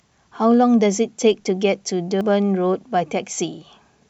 how long does it take to get to Durban Road by taxi